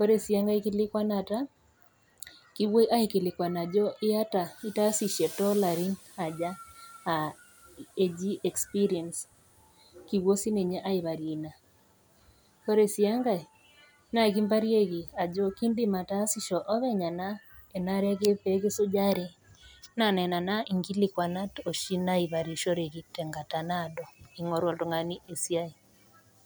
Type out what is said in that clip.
ore sii enkai kilikwanata kiwuoi aiparie ajo iata, itaasishe toolarin aja aa eji experience kipuoi sii ninye aiparie Ina, Kore sii enkai kindim aiparie ajo indim ataasisho openy anaa enare pee kisujari naa nena naa inkiparat nikimparieki ing'oru oltung'ani esiai.